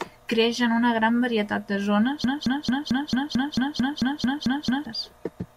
Creix en una gran varietat de zones humides.